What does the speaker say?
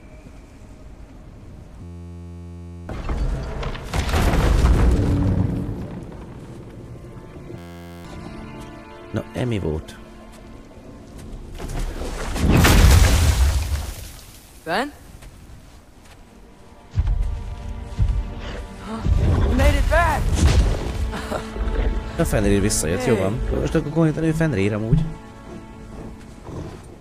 E mi volt? Ben? A Fenrir visszajött, jó van. Most akkor konítani Fenrir amúgy.